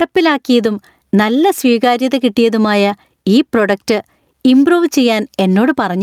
നടപ്പിലാക്കിയതും നല്ല സ്വീകാര്യത കിട്ടിയുതുമായ ഈ പ്രോഡക്റ്റ് ഇമ്പ്രൂവ് ചെയ്യാൻ എന്നോട്